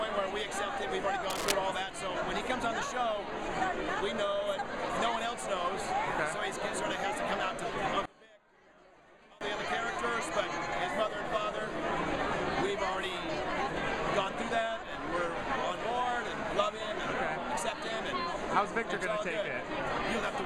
point where we accept it. We've already gone through all that. So when he comes on the show, we know love him and okay. accept him. And How's Victor going to take good. it? You'll have to